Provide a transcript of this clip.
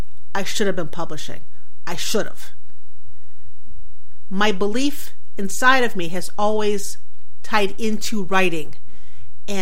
I should have been publishing. I should have. My belief inside of me has always tied into writing and